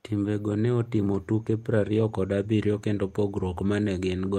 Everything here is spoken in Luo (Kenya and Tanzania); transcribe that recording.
Timgo ne otimo tuke prariyokod abirio kendo pogruok ma ne gin-go